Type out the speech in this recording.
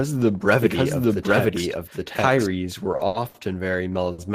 Because of the brevity of the text, Kyries were often very melismatic.